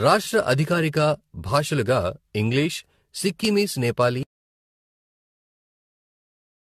రాష్ట్ర అధికారిక భాషలుగా ఇంగ్లిష్, సిక్కిమీస్ నేపాలీ,